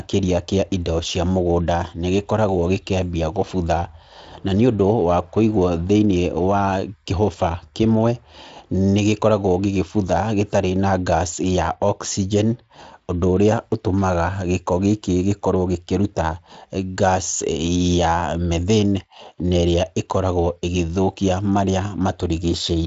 makĩria kĩa indo cia mũgũnda, nĩ gĩkoragwo gĩkĩambia gũbutha. Na nĩ ũndũ wa kũigwo thĩiniĩ wa kĩhũba kĩmwe, nĩ gĩkoragwo gĩgĩbutha gĩtarĩ na gas ya oxygen, ũndũ ũrĩa ũtũmaga gĩko gĩkĩ gĩkoragwo gĩkĩruta gas ya methane, na ĩrĩa ĩkoragwo ĩgĩthũkia marĩa matũrigicĩirie.